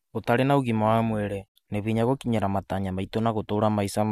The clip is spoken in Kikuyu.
ũtarĩ na ũgima wa mwĩrĩ , nĩ hinya gũkinyĩra matanya maitũ na gũtũra maica